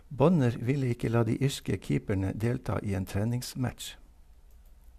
Bonner ville ikke la de irske keeperne delta i en treningsmatch.